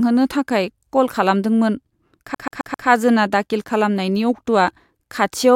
थाखाय कल खालामदोंमोन खाजोना दाखिल खालामनायनि अक्टआ खाथियाव